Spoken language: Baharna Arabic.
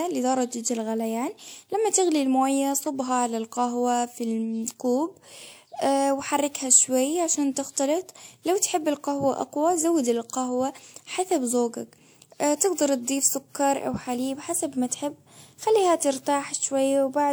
لدرجة الغليان، لما تغلي الموية صبها على القهوة في الكوب، وحركها شوي عشان تختلط. لو تحب القهوة أقوى زود القهوة حسب زوقك تفضل تضيف سكر أو حليب حسب ما تحب، خليها ترتاح شوية